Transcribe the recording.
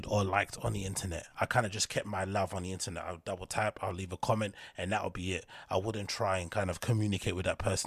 or liked on the internet. I kind of just kept my love on the internet. I'll double tap, I'll leave a comment, and that'll be it. I wouldn't try and kind of communicate with that person